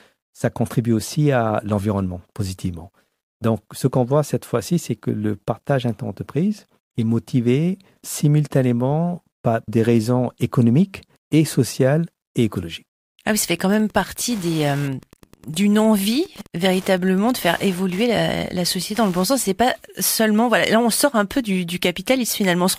ça contribue aussi à l'environnement positivement. Donc, ce qu'on voit cette fois-ci, c'est que le partage entre entreprises est motivé simultanément par des raisons économiques et sociales et écologiques. Ah oui, ça fait quand même partie des, euh, d'une envie véritablement de faire évoluer la, société dans le bon sens. C'est pas seulement voilà. Là, on sort un peu du, du capitalisme finalement. On se